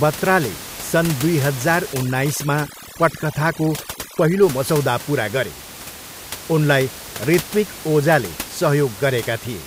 बत्राले सन् दुई हजार उन्नाइसमा पटकथाको पहिलो मसौदा पुरा गरे। उनलाई ऋत्विक ओजाले सहयोग गरेका थिए।